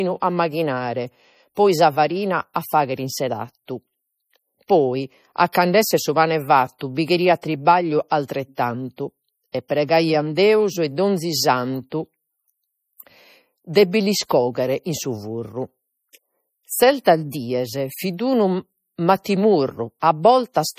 a maghinare, poi sa farina a faghere in sedattu. Poi a cando essere su pane fattu bi cheriat trabagliu atterettantu, e pregaian Deu e donzi Santu lis coghere in su furru. Zertas dies fit unu matimurru a boltas